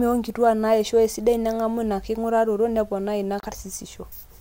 oonkituaak naaisho esidai neng'amu ina king'uraroto nepona enaa karsisisho